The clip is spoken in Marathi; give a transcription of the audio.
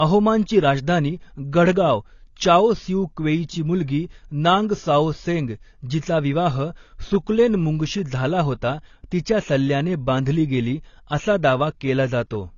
अहोमांची राजधानी गढगाव चाओ सिउ क्वेईची मुलगी नांग साओ सेंग, जिचा विवाह सुकलेनमुंगशी झाला होता, तिच्या सल्ल्याने बांधली गेली असा दावा केला जातो.